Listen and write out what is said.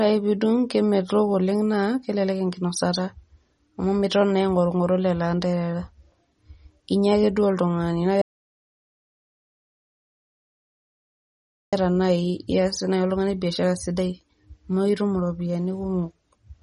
ake piidung' naa kemelok oleng' naa kelelek enginosata amu miton naa aing'orung'oru lelo aanterera, inya ake duo oltung'ani. Naa iasie nai oltung'ani biashara sidai amu aitum iropiyiani kumok.